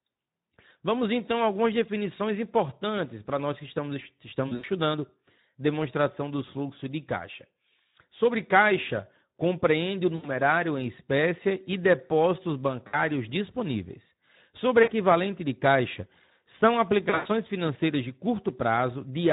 Vamos então a algumas definições importantes para nós que estamos, estamos estudando demonstração dos fluxos de caixa. Sobre caixa, compreende o numerário em espécie e depósitos bancários disponíveis. Sobre equivalente de caixa, são aplicações financeiras de curto prazo, de